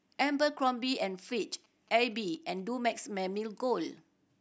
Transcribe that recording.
Abercrombie and Fitch Aibi and Dumex Mamil Gold